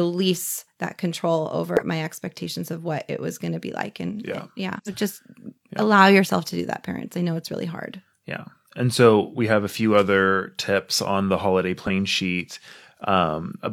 release that control over my expectations of what it was going to be like. And yeah. yeah. just yeah. allow yourself to do that, parents. I know it's really hard. Yeah. And so we have a few other tips on the holiday planning sheet um,